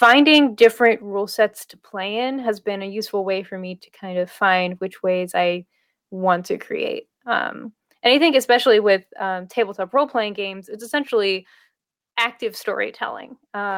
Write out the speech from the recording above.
finding different rule sets to play in has been a useful way for me to kind of find which ways I want to create. Um, and I think, especially with um, tabletop role playing games, it's essentially active storytelling um,